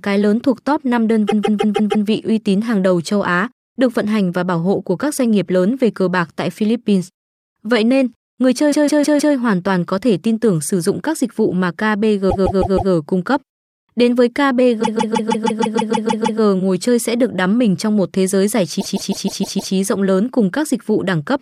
cái lớn thuộc top 5 đơn vị uy tín hàng đầu châu Á, được vận hành và bảo hộ của các doanh nghiệp lớn về cờ bạc tại Philippines. Vậy nên, người chơi hoàn toàn có thể tin tưởng sử dụng các dịch vụ mà KBG cung cấp. Đến với KBG, ngồi chơi sẽ được đắm mình trong một thế giới giải trí rộng lớn cùng các dịch vụ đẳng cấp